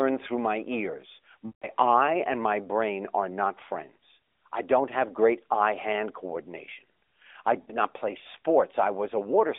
through my ears. eye and my brain are not friends. I don't have great eye hand coordination. I did not play sports. I was a water